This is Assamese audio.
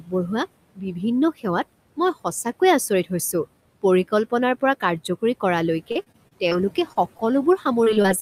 আগবঢ়োৱা বিভিন্ন সেৱাত মই সঁচাকৈয়ে আচৰিত হৈছো পৰিকল্পনাৰ পৰা কাৰ্যকৰী কৰালৈকে তেওঁলোকে সকলোবোৰ সামৰি লোৱা